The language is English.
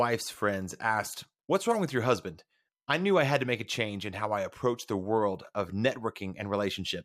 wife's friends asked, What's wrong with your husband? I knew I had to make a change in how I approached the world of networking and relationships.